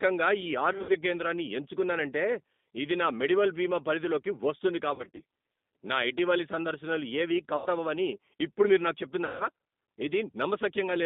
ఈ ఆరోగ్య కేంద్రాన్ని ఎంచుకున్నానంటే ఇది నా మెడివెల్ బీమా పరిధిలోకి వస్తుంది కాబట్టి. నా ఇటీవలి సందర్శనలు ఏవీ కవర్ అవ్వవని ఇప్పుడు మీరు నాకు చెప్తున్నారా? ఇది నమ్మశక్యంగా